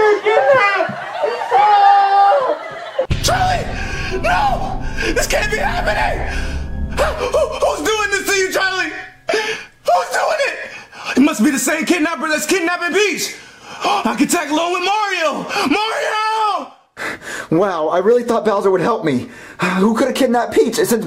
being kidnapped! Charlie! No! This can't be happening! Who, who's doing this to you, Charlie? Who's doing it? It must be the same kidnapper that's kidnapping Peach. I can tag along with Mario! Mario! Wow, I really thought Bowser would help me. Who could have kidnapped Peach? And since